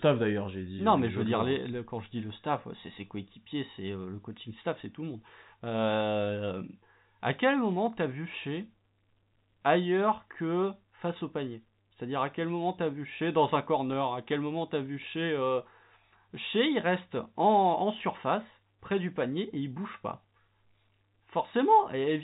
staff d'ailleurs, j'ai dit. Non, mais je veux dire, les, quand je dis le staff, c'est ses coéquipiers, c'est euh, le coaching staff, c'est tout le monde. Euh, à quel moment t'as vu chez ailleurs que face au panier c'est-à-dire à quel moment t'as vu chez dans un corner, à quel moment t'as vu chez chez euh, il reste en, en, surface, près du panier, et il bouge pas. Forcément, et